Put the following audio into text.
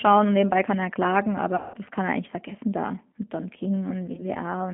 schauen. Und nebenbei kann er klagen, aber das kann er eigentlich vergessen da mit Don King und WWA